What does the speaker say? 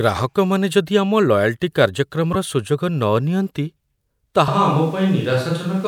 ଗ୍ରାହକମାନେ ଯଦି ଆମ ଲୟାଲ୍ଟି କାର୍ଯ୍ୟକ୍ରମର ସୁଯୋଗ ନ ନିଅନ୍ତି, ତାହା ଆମପାଇଁ ନିରାଶାଜନକ